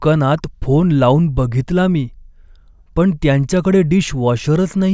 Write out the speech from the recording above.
दुकानात फोन लावून बघितला मी, पण त्यांच्याकडे डिशवॉशरच नाहीये